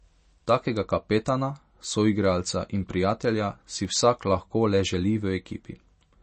Takega kapetana, soigralca in prijatelja si vsak lahko le želi v ekipi.